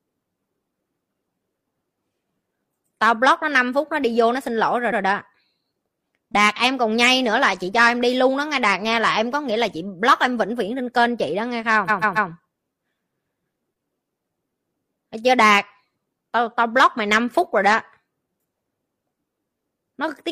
tao block nó 5 phút nó đi vô nó xin lỗi rồi đó đạt em còn nhay nữa là chị cho em đi luôn đó nghe đạt nghe là em có nghĩa là chị block em vĩnh viễn trên kênh chị đó nghe không Thấy chưa đạt tao tao block mày 5 phút rồi đó nó tiếng